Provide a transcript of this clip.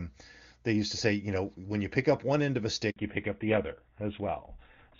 they used to say, you know, when you pick up one end of a stick, you pick up the other as well.